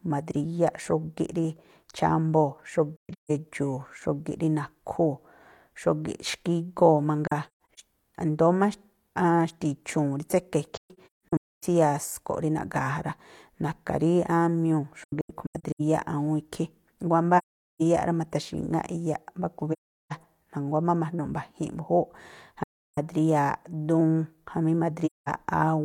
ma̱dríyáꞌ xógíꞌ rí chámbóo̱, xógíꞌ rí edxu̱u̱, xógíꞌ rí nakhúu̱, xógíꞌ xkígóo̱ mangaa, i̱ndóó má xti̱chu̱u̱n rí tséka̱ ikhí, numuu tsíyasko̱ꞌ rí naꞌga̱a̱ ja rá, na̱ka̱ rí ámiuu̱, xógíꞌ ríꞌkhui̱ ma̱dríyáꞌ awúún ikhí. Wámbáa̱ꞌ nidríyáꞌ rá, ma̱tha̱xi̱ŋáꞌ iyaꞌ mbá kubétá, na̱ŋguá má ma̱jnu̱ꞌ mba̱ji̱nꞌ mbújúúꞌ, ma̱dríya̱a duun, jamí ma̱dríya̱aꞌ